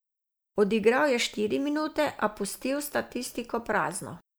Odigral je štiri minute, a pustil statistiko prazno.